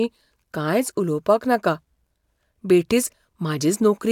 कांयच उलोवपाक नाका, बेठीच म्हाजीच नोकरी